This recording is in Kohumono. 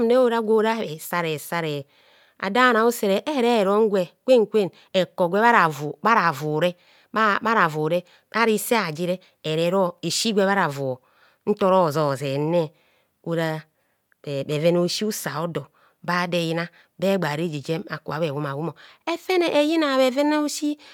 ora gwo ra hesare ador bhanor usere ere ron gwe kwen kwen ekor gwe bharavu bharavure bharavure ara ise ajire ere ro esigwe bha rafu ntora ojo zere ora bheven a'osi usa o dor bador eyina ba egba reje jem aka bhe wum a wum efene eyina bheven a'osi